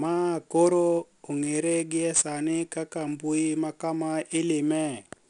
Ma koro ong`ere gie sani kaka mbui ma kama ileme